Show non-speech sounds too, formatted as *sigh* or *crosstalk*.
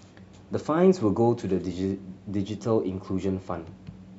the fines will go to the *unintelligible* digital inclusion fund